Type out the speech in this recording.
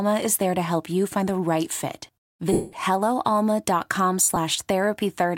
is there to help you find the right fit. Visit helloalma.com slash therapy30